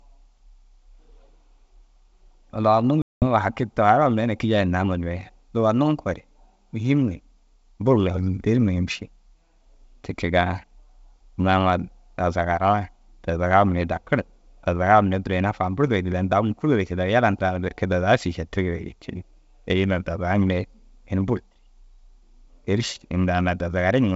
Laa num hinnoo haki tufarima mire na kiyai hinnaa munumee. Lugaa num koore muhim ni buru muhim dêri muhim ši. Ti kegaa nda amma dazagaraa dazagaa mire dakir. Dazagaa mire duro ina faamburugire jillar dau mukurugire kee daa yala ndiraa berke dazaga si šetirigire ru yikii. Te- i jillar dazaga mire ini buru, dêri ši inda ama dazagare